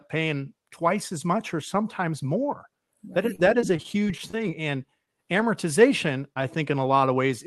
up paying twice as much or sometimes more. Right. That, that is a huge thing. And amortization, I think, in a lot of ways,